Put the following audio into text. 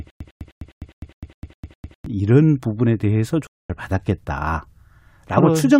이런 부분에 대해서 조사를 받았겠다. 라고 어, 추정할